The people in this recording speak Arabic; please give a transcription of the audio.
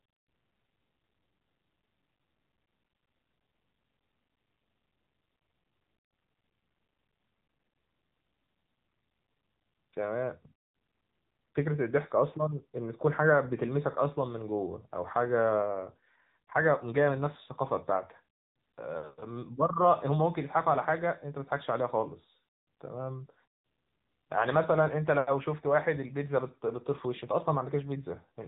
تمام فكرة الضحك أصلا إن تكون حاجة بتلمسك أصلا من جوه أو حاجة حاجة جاية من نفس الثقافة بتاعتك بره هم ممكن يضحكوا على حاجه انت ما تضحكش عليها خالص تمام يعني مثلا انت لو شفت واحد البيتزا بت- بتطير في وشه انت اصلا ما عندكش بيتزا هنا